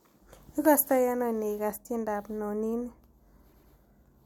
Igostoiano inig'aas tiendoap nonini